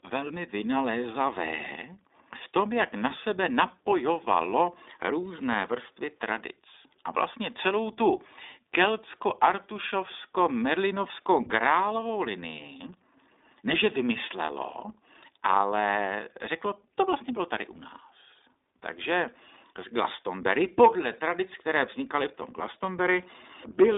velmi vynalézavé v tom, jak na sebe napojovalo různé vrstvy tradic. A vlastně celou tu keltsko-artušovsko-merlinovsko-grálovou linii, než je vymyslelo, ale řeklo, to vlastně bylo tady u nás. Takže z Glastonbury, podle tradic, které vznikaly v tom Glastonbury, byl